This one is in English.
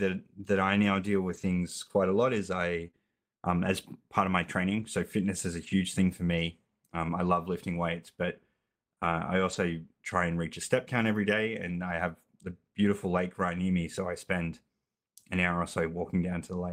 that that I now deal with things quite a lot is I, um, as part of my training. So fitness is a huge thing for me. Um, I love lifting weights, but uh, I also try and reach a step count every day. And I have the beautiful lake right near me, so I spend an hour or so walking down to the